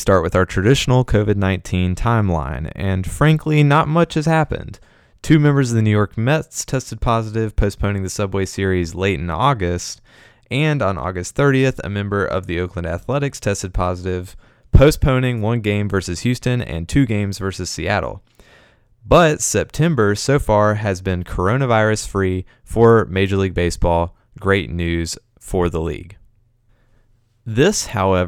start with our traditional COVID 19 timeline, and frankly, not much has happened. Two members of the New York Mets tested positive, postponing the Subway Series late in August. And on August 30th, a member of the Oakland Athletics tested positive, postponing one game versus Houston and two games versus Seattle. But September so far has been coronavirus free for Major League Baseball. Great news for the league. This, however,